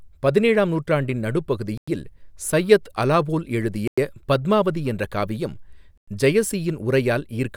பதினேழாம் நூற்றாண்டின் நடுப்பகுதியில் சையத் அலாவோல் எழுதிய பத்மாவதி என்ற காவியம் ஜெயசியின் உரையால்